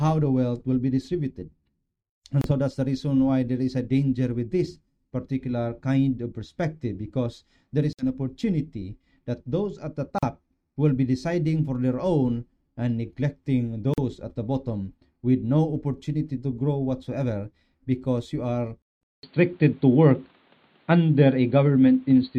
how the wealth will be distributed. And so that's the reason why there is a danger with this particular kind of perspective because there is an opportunity that those at the top will be deciding for their own and neglecting those at the bottom with no opportunity to grow whatsoever because you are restricted to work under a government